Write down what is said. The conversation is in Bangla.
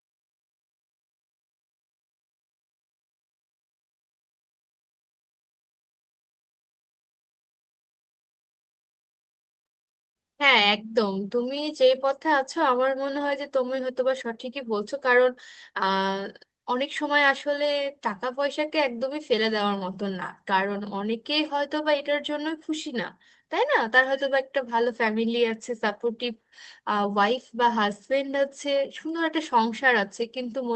হ্যাঁ একদম তুমি যেই পথে আছো আমার মনে হয় যে তুমি হয়তোবা সঠিকই বলছো কারণ আহ, অনেক সময় আসলে টাকা পয়সাকে একদমই ফেলে দেওয়ার মতো না কারণ অনেকেই হয়তোবা এটার জন্য খুশি না তাই না তার হয়তো বা একটা ভালো ফ্যামিলি আছে সাপোর্টিভ ওয়াইফ বা হাজবেন্ড আছে সুন্দর একটা সংসার আছে কিন্তু